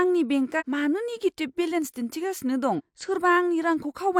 आंनि बेंकआ मानो निगेटिभ बेलेन्स दिन्थिगासिनो दं? सोरबा आंनि रांखौ खावबाय